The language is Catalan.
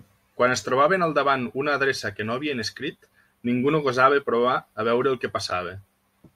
Quan es trobaven al davant una adreça «que no havien escrit», ningú no gosava «provar» a veure el que passava.